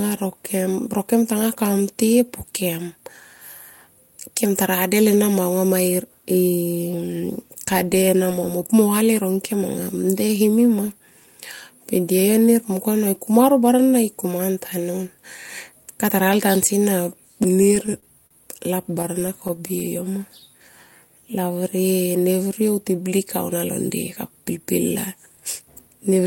rokem tanga kamtei pokem. Kem radel enama anga mae kade mo vale rongkem anga nde him i ma pe die yo mungkone kuma ro barana kumantanun kata radel tansi na nir lap barana kobie yo ma lavrie ne rviou tiblik aunia lo nde ka pil pilai ne